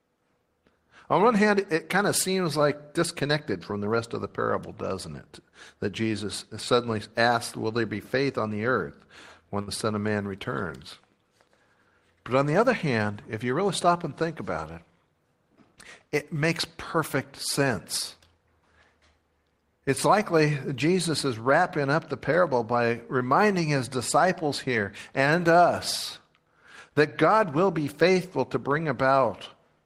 On one hand, it kind of seems like disconnected from the rest of the parable, doesn't it? That Jesus suddenly asks, Will there be faith on the earth when the Son of Man returns? But on the other hand, if you really stop and think about it, it makes perfect sense. It's likely Jesus is wrapping up the parable by reminding his disciples here and us that God will be faithful to bring about